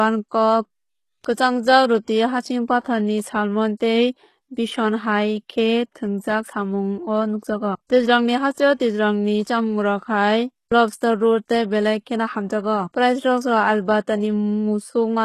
bannock kwchangjak ruti hasing panthor ni salmon tei bison hai khe thwngjak samung o nukjago. Twijlangni hasteo twijlangni chamungrok hai lobster roll tei belai kheno hamjakgo. Prairies rok alberta ni musuk